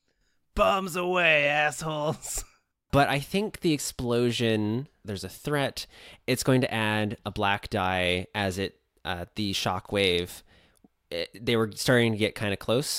Bums away, assholes. But I think the explosion, there's a threat. It's going to add a black die as it, uh, the shock it, eh, they were starting to get kind of close.